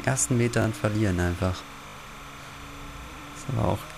ersten Metern verlieren einfach. Das war auch